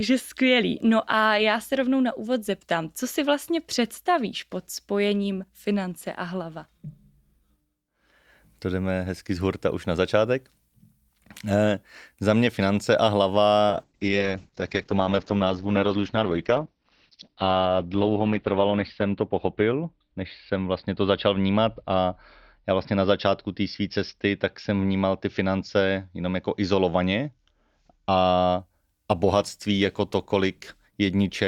skvělý. No a já se rovnou na úvod zeptám, co si vlastně představíš pod spojením finance a hlava? To jdeme hezky z hurta už na začátek. Eh, za mě finance a hlava je, tak jak to máme v tom názvu, nerozlučná dvojka. A dlouho mi trvalo, než jsem to pochopil, než jsem vlastně to začal vnímat a já vlastně na začátku té své cesty, tak jsem vnímal ty finance jenom jako izolovaně a, a bohatství jako to, kolik jedniček